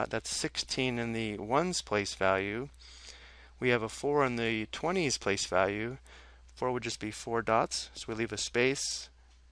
That's 16 in the ones place value. We have a 4 in the 20s place value. 4 would just be 4 dots, so we leave a space,